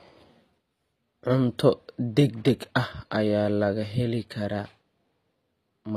Cunto degdeg ah ayaa laga heli karaa